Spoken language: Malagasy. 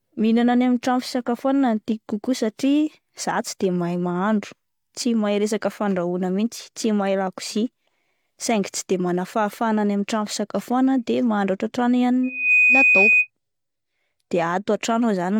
Minana any amin'ny trano fisakafoanana no tiako kokoa satria zah tsy de mahay mahandro, tsy mahay resaka fandrahoana mihintsy tsy mahay lakozia, saingy tsy de manana fahafahana any amin'ny trano fisakafoanana aho de mahandro ato an-trano ihany no atao, de ato an-trano aho zany